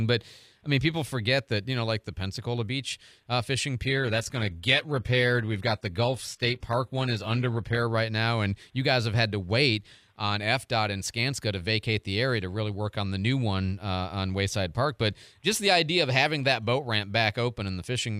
but I mean, people forget that, you know, like the Pensacola Beach uh, fishing pier, that's going to get repaired. We've got the Gulf State Park one is under repair right now, and you guys have had to wait on FDOT and Skanska to vacate the area to really work on the new one uh, on Wayside Park. But just the idea of having that boat ramp back open and the fishing